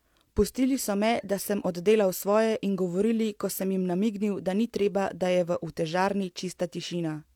Pustili so me, da sem oddelal svoje, in govorili, ko sem jim namignil, da ni treba, da je v utežarni čista tišina.